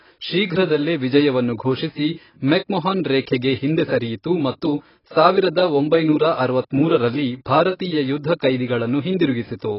ಶೀಘ್ರದಲ್ಲೇ ವಿಜಯವನ್ನು ಘೋಷಿಸಿ, ಮೆಕ್ಮಹೊನ್ ರೇಖೆಗೆ ಹಿಂದೆ ಸರಿಯಿತು ಮತ್ತು ಸಾವಿರದ ಒಂಬೈನೂರ ಅರವತ್ಮೂರರಲ್ಲಿ ಭಾರತೀಯ ಯುದ್ಧಖೈದಿಗಳನ್ನು ಹಿಂದಿರುಗಿಸಿತು.